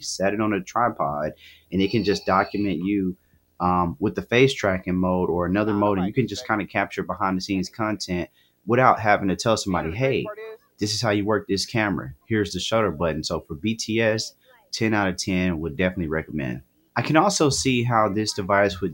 set it on a tripod and it can just document you um, with the face tracking mode or another mode, and you can just kind of capture behind the scenes content without having to tell somebody, hey, this is how you work this camera. Here's the shutter button. So for BTS, 10 out of 10 would definitely recommend. I can also see how this device would